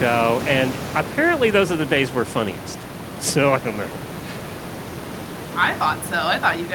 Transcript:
show. And apparently, those are the days we're funniest. So I don't know. I thought so. I thought you